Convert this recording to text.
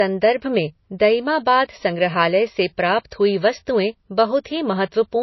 संदर्भ में दइमाबाद संग्रहालय से प्राप्त हुई वस्तुएं बहुत ही महत्त्वपूर्ण